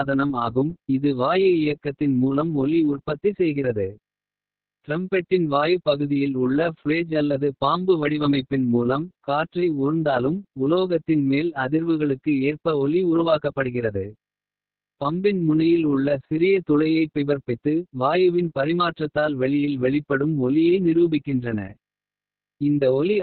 சாதனம் ஆகும். இது வாயு இயக்கத்தின் மூலம் ஒலி உற்பத்தி செய்கிறது. ட்ரம்பெட்டின் வாயு பகுதியில் உள்ள ஃப்ளேஜ் அல்லது. பாம்பு வடிவமைப்பின் மூலம் காற்றை ஊர்ந்தாலும். உலோகத்தின் மேல் அதிர்வுகளுக்கு ஏற்ப ஒலி உருவாக்கப்படுகிறது. பம்பின் முனையில் உள்ள சிறிய துளையைப் பிபர்ப்பித்து. வாயுவின் பரிமாற்றத்தால் வெளியில் வெளிப்படும் ஒலியை. நிரூபிக்கின்றன இந்த ஒலி